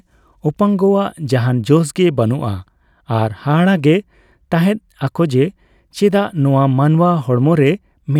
ᱩᱯᱟᱝᱜᱚᱣᱟᱜ ᱡᱟᱦᱟᱸᱱ ᱡᱚᱥ ᱜᱮ ᱵᱟᱹᱱᱩᱜᱼᱟ, ᱟᱨ ᱦᱟᱦᱟᱲᱟᱜ ᱜᱮ ᱛᱟᱦᱮᱸᱫ ᱟᱠᱚ ᱡᱮ ᱪᱮᱫᱟᱜ ᱱᱚᱣᱟ ᱢᱟᱱᱣᱟ ᱦᱚᱲᱢᱚ ᱨᱮ